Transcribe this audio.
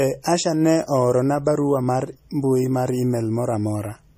Asha ne ooro na barua mar mbui mar email moro amora